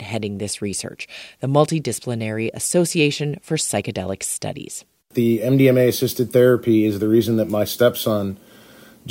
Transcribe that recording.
heading this research, the Multidisciplinary Association for Psychedelic Studies. The MDMA assisted therapy is the reason that my stepson,